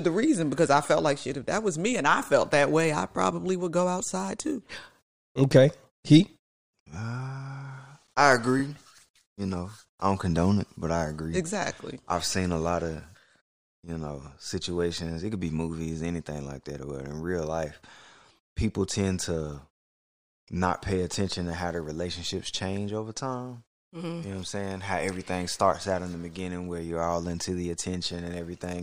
the reason because I felt like shit, if that was me and I felt that way, I probably would go outside too. Okay. He? Uh, I agree. You know, I don't condone it, but I agree. Exactly. I've seen a lot of, you know, situations. It could be movies, anything like that, or in real life, people tend to not pay attention to how their relationships change over time. Mm-hmm. You know what I'm saying? How everything starts out in the beginning where you're all into the attention and everything,